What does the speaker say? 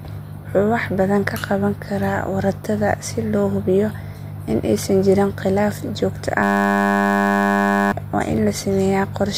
wuxuu wax badan ka qaban karaa waratada si loo hubiyo in aysan jirin khilaf joogto waa in la sameeyaa qorshe